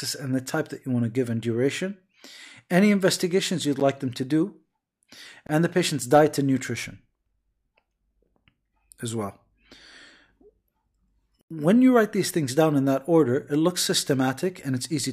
and the type that you want to give and duration, any investigations you'd like them to do, and the patient's diet and nutrition as well. When you write these things down in that order, it looks systematic and it's easy